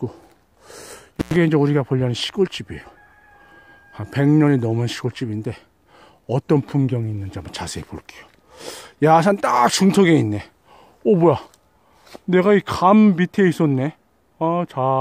요게 이제 우리가 보려는 시골집이에요. 한 100년이 넘은 시골집인데 어떤 풍경이 있는지 한번 자세히 볼게요. 야산 딱 중턱에 있네. 오 뭐야? 내가 이 감 밑에 있었네. 아